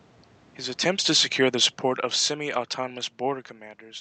His attempts to secure the support of semi-autonomous border commanders